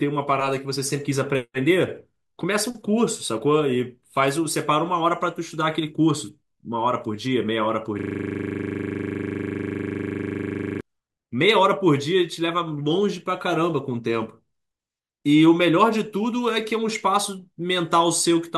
tem uma parada que você sempre quis aprender, começa um curso, sacou? E faz o, separa uma hora para tu estudar aquele curso, uma hora por dia, meia hora por meia hora por dia te leva longe pra caramba com o tempo. E o melhor de tudo é que é um espaço mental seu que está